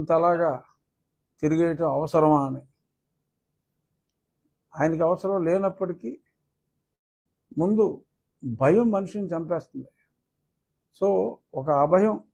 ఇంతలాగా తిరిగేయటం అవసరమా అని ఆయనకి అవసరం లేనప్పటికీ ముందు భయం మనిషిని చంపేస్తుంది సో ఒక అభయం